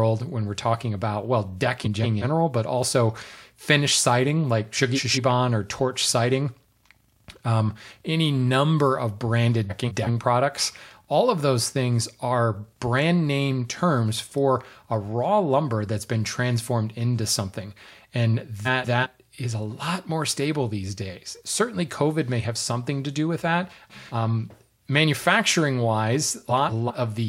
world, when we're talking about, well, decking in general, but also finished siding like Shou Sugi Ban or Torch siding, um, any number of branded decking products. All of those things are brand name terms for a raw lumber that's been transformed into something. And that is a lot more stable these days. Certainly, COVID may have something to do with that. Um, manufacturing wise, a lot of the